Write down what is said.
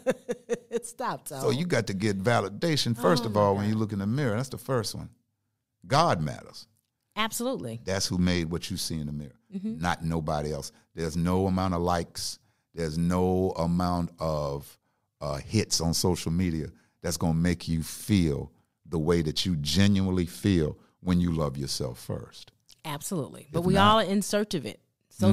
it stopped. So you got to get validation first oh, of all when you look in the mirror. That's the first one. God matters. Absolutely. That's who made what you see in the mirror, mm-hmm. not nobody else. There's no amount of likes. There's no amount of uh, hits on social media that's going to make you feel the way that you genuinely feel when you love yourself first. Absolutely. If but we not, all are in search of it. Mm-hmm.